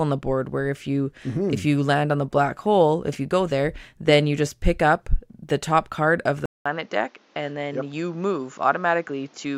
on the board where if you mm-hmm. if you land on the black hole, if you go there, then you just pick up the top card of the planet deck, and then yep. you move automatically to